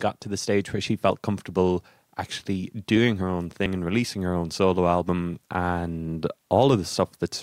got to the stage where she felt comfortable actually doing her own thing and releasing her own solo album and all of the stuff that's